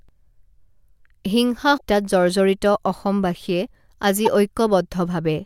হিংসা হত্যাত জৰ্জৰিত অসমবাসীয়ে আজি ঐক্যবদ্ধভাৱে